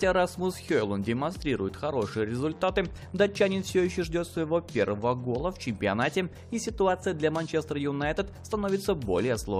Расмус Хёйлун демонстрирует хорошие результаты, датчанин все еще ждет своего первого гола в чемпионате и ситуация ситуация для Манчестер Юнайтед становится более